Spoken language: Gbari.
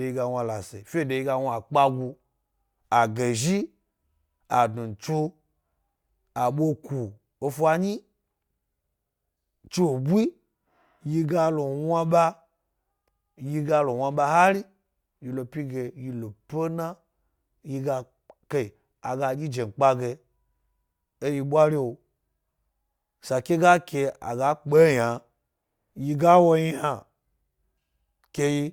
yiga wna lase, fede yiga wna akpagu, agwzhi, adnunttsu, aɓoku efa nyi, tsu bu. yi ga lo wna ɓa hari yi lo pige yi lo pena, aga ɗyi jenkpa ge eyi ɓwari’o sake ga ke, aga pkeyna’a yi ga wo yna’a ke